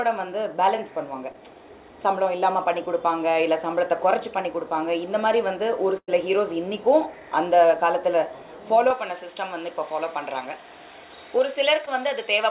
படம் வந்து பேலன்ஸ் பண்ணுவாங்க சம்பளம் இல்லாமல் பண்ணி கொடுப்பாங்க இல்லை சம்பளத்தை குறைச்சி பண்ணி கொடுப்பாங்க இந்த மாதிரி வந்து ஒரு சில ஹீரோஸ் இன்றைக்கும் அந்த காலத்தில் ஃபாலோ பண்ண சிஸ்டம் வந்து இப்போ ஃபாலோ பண்ணுறாங்க ஒரு சிலருக்கு வந்து அது தேவைப்படுறதில்ல